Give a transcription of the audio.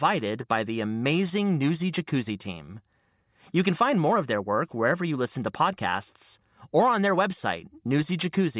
provided by the amazing Newsy Jacuzzi team. You can find more of their work wherever you listen to podcasts or on their website,